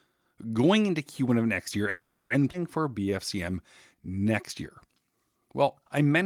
going into Q1 of next year, and planning for BFCM next year? Well, I mentioned